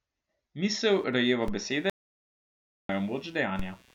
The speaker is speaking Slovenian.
Misel rojeva besede, imajo moč dejanja.